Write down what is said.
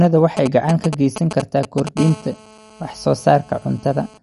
waxay gacan ka geysan kartaa kordhinta wax soo saarka cuntada.